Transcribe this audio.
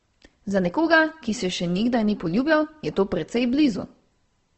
Za nekoga, ki se še nikdar ni poljubljal, je to precej blizu.